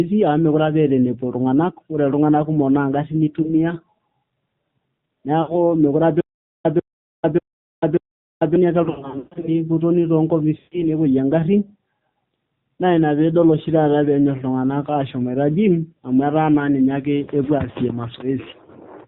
amu meekure apa eeta enepuo iltung'anak, ore iltung'anak kumok naa ngarrin itumia, neeku meekure apa ake iltung'anak netoni toonkopisi nepuoyie ingarrin, naa ina piidol oshi taata peenyorr iltung'anak aashomoita gym amu etaa naa ninye ake epuo aasie masoesi.